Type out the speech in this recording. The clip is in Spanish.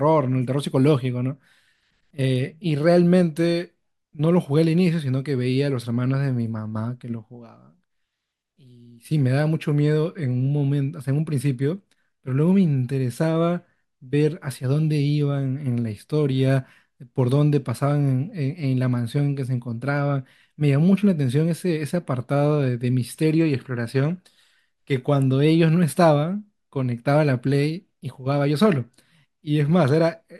terror, ¿no? El terror psicológico, ¿no? Eh, y realmente no lo jugué al inicio, sino que veía a los hermanos de mi mamá que lo jugaban. Y sí, me daba mucho miedo en un momento, o sea, en un principio, pero luego me interesaba ver hacia dónde iban en la historia, por dónde pasaban en, en- en la mansión en que se encontraban. Me llamó mucho la atención ese, ese apartado de, de misterio y exploración, que cuando ellos no estaban, conectaba la Play y jugaba yo solo. Y es más, era, eh,